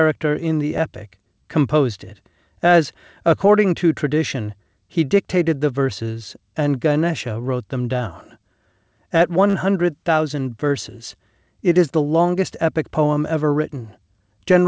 character in the epic, composed it, as, according to tradition, he dictated the verses and Ganesha wrote them down. At 100,000 verses, it is the longest epic poem ever written,